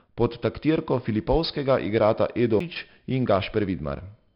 Pod taktirko Filipovskega igrata Edo Murić in Gašper Vidmar.